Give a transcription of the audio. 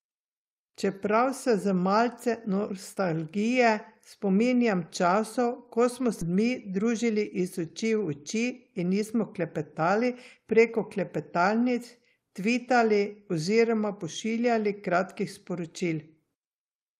Čeprav se z malce nostalgije spominjam časov, ko smo ljudmi družili iz oči v oči in nismo klepetali preko klepetalnic, tvitali oziroma pošiljali kratkih sporočil.